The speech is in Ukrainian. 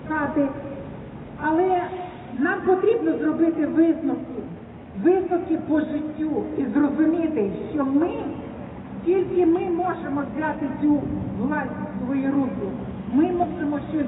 чекати. Але нам потрібно зробити висновки, висновки по життю і зрозуміти, що ми. Тільки ми можемо взяти цю власть в свої руки. Ми можемо щось